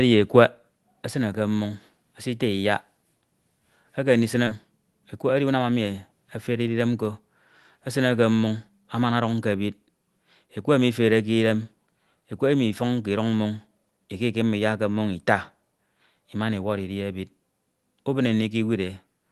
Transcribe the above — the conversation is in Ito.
edi ekwek, esita iyak esine Ekwek edi unam emi eferede idem nko. Ekwek eduñ ke mmoñ amana ọduñ ke ebid. Ekwek mifereke idem, ekwek imifuñke iduk mmoñ iki ikimum iyak ke mmoñ ita inana iwọrọ idi ebid, ubine ndikewid